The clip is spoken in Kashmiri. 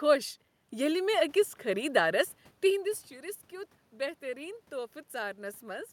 خوش ییٚلہ مےٚ أکس خریٖدارس تہنٛدس شرس کیُتھ بہترین تحفہٕ ژارنس منز